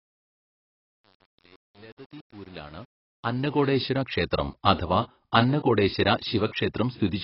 ഗോണ്ടിയ താലൂക്കിലെ ലതദിപൂരിലാണ് അന്നകോടേശ്വര ക്ഷേത്രം അഥവാ അന്നകോടേശ്വര ശിവ ക്ഷേത്രം